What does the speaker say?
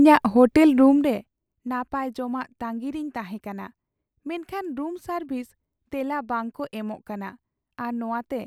ᱤᱧᱟᱹᱜ hotel room ᱨᱮ ᱱᱟᱯᱟᱭ ᱡᱚᱢᱟᱜ ᱛᱟᱸᱜᱤ ᱨᱮᱧ ᱛᱟᱦᱮ ᱠᱟᱱᱟ, ᱢᱮᱱᱠᱷᱟᱱ ᱨᱩᱢ ᱥᱟᱨᱵᱷᱤᱥ ᱛᱮᱞᱟ ᱵᱟᱝᱠᱚ ᱮᱢᱚᱜ ᱠᱟᱱᱟ ᱟᱨ ᱱᱚᱶᱟᱛᱮ